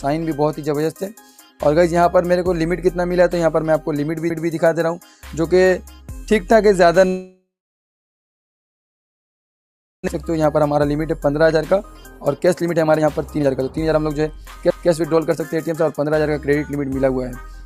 sign भी बहुत ही ज़बरदस्त है और गई यहाँ पर मेरे को लिमिट कितना मिला है तो यहाँ पर मैं आपको लिमिट भी दिखा दे रहा हूँ जो कि ठीक ठाक है ज़्यादा सकते हो यहाँ पर हमारा लिमिट है पंद्रह हज़ार का और कैश लिमिट है हमारे यहाँ पर तीन हज़ार का तो तीन हज़ार हम लोग जो है कैश विड्रॉल कर सकते हैं एटीएम से और पंद्रह हज़ार का क्रेडिट लिमिट मिला हुआ है तो ओवरऑल